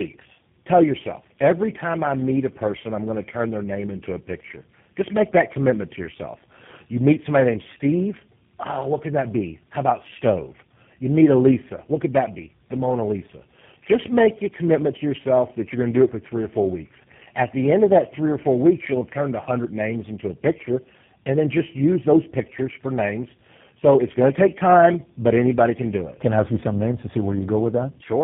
weeks Tell yourself every time I meet a person, I'm going to turn their name into a picture. Just make that commitment to yourself. You meet somebody named Steve. Oh, what could that be? How about stove? You meet Elisa. What could that be? The Mona Lisa. Just make your commitment to yourself that you're going to do it for three or four weeks. At the end of that three or four weeks, you'll have turned 100 names into a picture, and then just use those pictures for names. So it's going to take time, but anybody can do it. Can I ask you some names to see where you go with that? Sure.